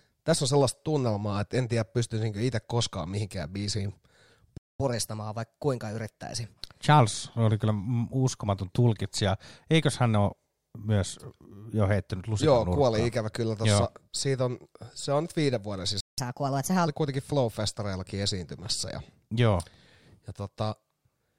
tässä on sellaista tunnelmaa, että en tiedä pystyisinkö itse koskaan mihinkään biisiin puristamaan, vaikka kuinka yrittäisin. Charles oli kyllä uskomaton tulkitsija. Eikös hän ole myös jo heittänyt lusikon Joo, kuoli nurkkaan. ikävä kyllä tuossa. Siitä on, se on nyt viiden vuoden sisään kuollut. Et sehän oli kuitenkin Flow-festareillakin esiintymässä. Ja, Joo. Ja tota,